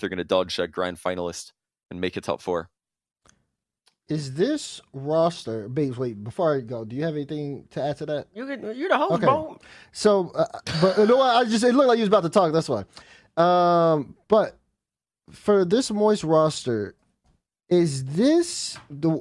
they're going to dodge a grand finalist and make a top four. Is this roster, Babes? Wait, before I go, do you have anything to add to that? You can, you're the host, okay. So, uh, but you know what? I just it looked like you was about to talk. That's why. Um, but for this Moist roster, is this the